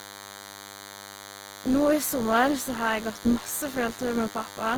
Nå i sommer så har jeg gått masse fjelltur med pappa.